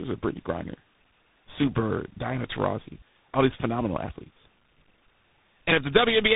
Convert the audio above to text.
of Brittney Griner, Sue Bird, Diana Taurasi, all these phenomenal athletes. And if the WNBA